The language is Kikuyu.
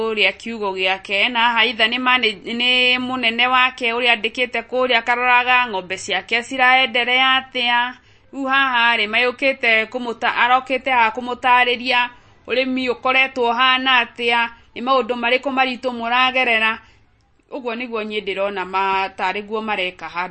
kũrĩa kiũgũ gĩake na haha either nĩ mũnene wake ũrĩa andĩkĩte kũrĩa akaroraga ng'ombe ciake cira endelea atĩa, rĩu haha rĩ arokĩte haha kũmũtarĩria ũrĩmi ũkoretwo uhana atĩa, nĩ maũndũ marĩkũ maritũ mũragerera, ũguo nĩguo niĩ ndĩrona tarĩ guo mareka handũ